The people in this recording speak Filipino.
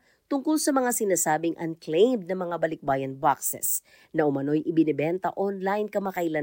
tungkol sa mga sinasabing unclaimed na mga balikbayan boxes na umano'y ibinebenta online kamakailan